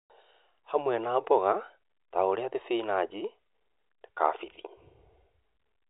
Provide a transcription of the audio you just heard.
hamwe na mboga ta ũrĩa thibinanji, kambĩnji